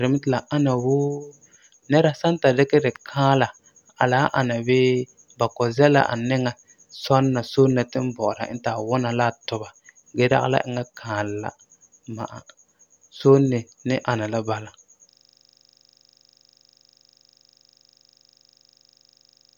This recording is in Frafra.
mɛ ti la ana wuu, nɛra san ta dikɛ di kaala, la wan ana bii ba kɔ'ɔm zɛ la a niŋan sɔlena solene la tugum bɔ'ɔra e ti a wuna a tuba gee dagi la eŋa n kaalɛ ka ma'a. Solene ani la bala.